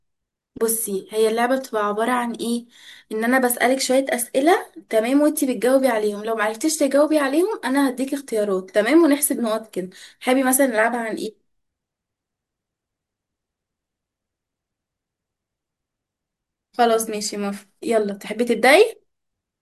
بصي هي اللعبة بتبقى عبارة عن ايه ان انا بسألك شوية اسئلة تمام وانتي بتجاوبي عليهم لو معرفتيش تجاوبي عليهم انا هديكي اختيارات تمام ونحسب نقط كده تحبي مثلا نلعبها عن ايه خلاص ماشي موافقة يلا تحبي تبدأي